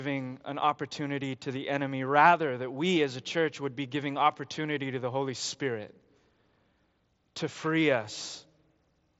giving an opportunity to the enemy, rather, that we as a church would be giving opportunity to the Holy Spirit to free us,